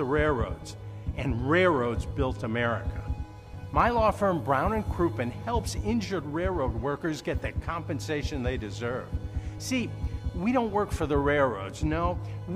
railroads, and railroads built America. My law firm, Brown and Crouppen, helps injured railroad workers get the compensation they deserve. See, we don't work for the railroads, no.